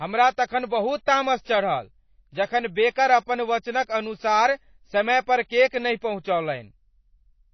हमरा तखन बहुत तामस चढ़ल जखन बेकर अपन वचनक अनुसार समय पर केक नहि पहुँचौलनि।